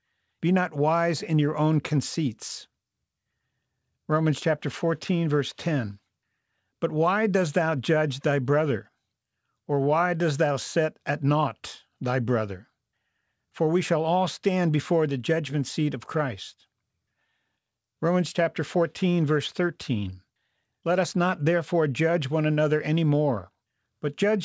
Be not wise in your own conceits. Romans chapter 14, verse 10. But why dost thou judge thy brother? Or why dost thou set at naught thy brother? For we shall all stand before the judgment seat of Christ. Romans chapter 14, verse 13. Let us not therefore judge one another any more, but judge